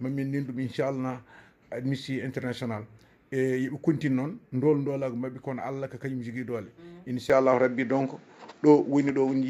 mamin nenduɓe inchallah admissi international e yoɓe contine noon dolodolago mabɓe kono allah ko kañum jogui doole mm. inchallahu rabbi donc ɗo woni ɗo on